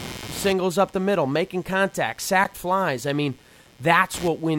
singles up the middle, making contact, sac flies. I mean, that's what wins